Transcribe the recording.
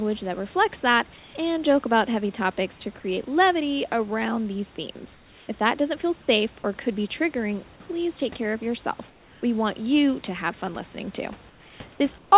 that reflects that, and joke about heavy topics to create levity around these themes. If that doesn't feel safe or could be triggering, please take care of yourself. We want you to have fun listening to. This